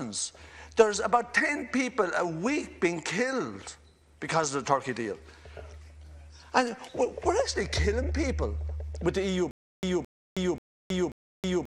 There's about 10 people a week being killed because of the Turkey deal. And we're actually killing people with the EU